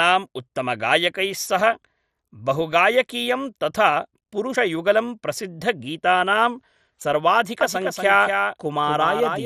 उत्तमगायकैः सह बहुगायकीयं तथा पुरुषयुगलं प्रसिद्धगीतानां सर्वाधिकसंख्या कुमाराय